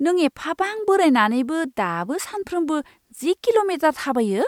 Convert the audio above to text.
नों एफाबां बोरायनानैबो दाबो सानफ्रोमबो जि किल'मिटार थाबायो?